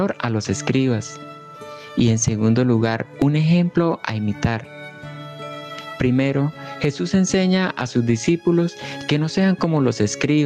a los escribas y en segundo lugar un ejemplo a imitar. Primero, Jesús enseña a sus discípulos que no sean como los escribas,